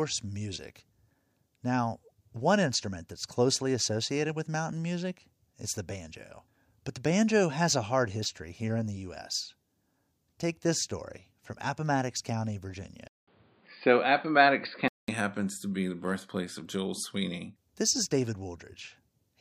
course, music. Now, one instrument that's closely associated with mountain music is the banjo. But the banjo has a hard history here in the U.S. Take this story from Appomattox County, Virginia. So, Appomattox County happens to be the birthplace of Joel Sweeney. This is David Wooldridge.